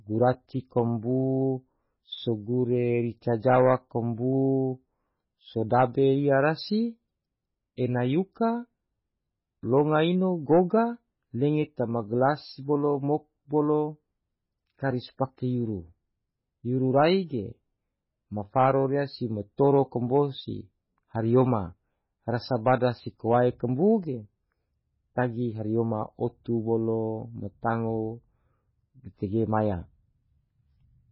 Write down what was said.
guraci kambu sogure rica jawa kambu so dabe iya rasi ena yuka longa ino goga lenge tema gelas bolo mok bolo kari sipake yuru yuru rai ge mafaro rea si matoro kambo si hariyoma rasa bada se kowae kambu ge tagi hariyoma otu bolo matangogate ge maya.